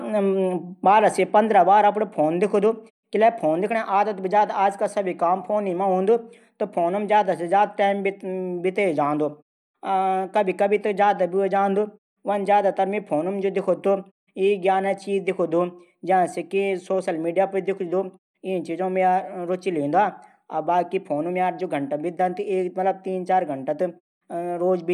बारह से पंद्रह बार फोन दिखुद फोन दिखणा आदत भी ज्यादा चा। सभी काम फोन मा ही हूदूं। फोन मा ज्यादा से ज्यादा टैम बितैई जांदू। फोन मा वन ज्यादा मी ज्ञान चीज दिखूद। ज्यादा सोसल मिडिया दिखुद।